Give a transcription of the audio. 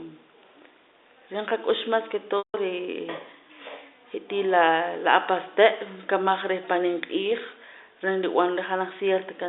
reh nqak'ux mas ke todo jee' je'tii laa la apaste' nkamaj reh pan nimq'iij reh nrib'ana ra janaj cierta